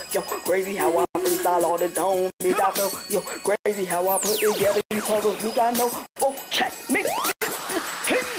Yo, crazy how I freestyle all the dome is I know. Yo, crazy how I put together these puzzles you I know. Whoa, oh, check me.